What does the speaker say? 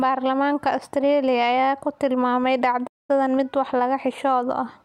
baarlamaanka Australia ayaa ku tilmaamay dhacdadan mid “wax laga xishoodo ah”.